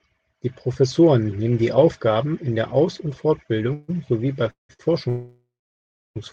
Die Professoren nehmen die Aufgaben in der Aus- und Fortbildung sowie bei